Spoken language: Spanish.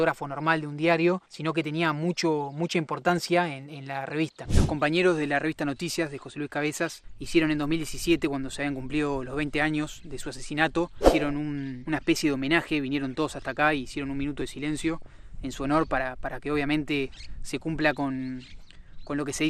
fotógrafo normal de un diario, sino que tenía mucho, mucha importancia en, en la revista. Los compañeros de la revista Noticias de José Luis Cabezas hicieron en 2017, cuando se habían cumplido los 20 años de su asesinato, hicieron una especie de homenaje, vinieron todos hasta acá y e hicieron un minuto de silencio en su honor para, que obviamente se cumpla con, lo que se